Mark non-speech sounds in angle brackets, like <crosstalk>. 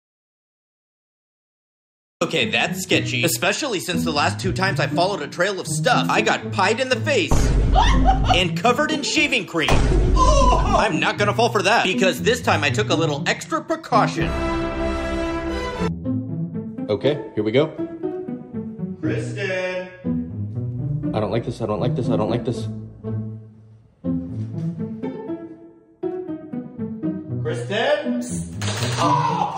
Okay, that's sketchy. Especially since the last two times I followed a trail of stuff, I got pied in the face <laughs> and covered in shaving cream. <laughs> I'm not gonna fall for that because this time I took a little extra precaution. Okay, here we go. Kristen! I don't like this, I don't like this, I don't like this. Kristen? <gasps> <gasps> Oh!